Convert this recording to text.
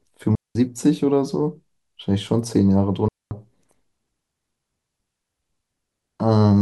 75 oder so. Wahrscheinlich schon zehn Jahre drunter. Ähm,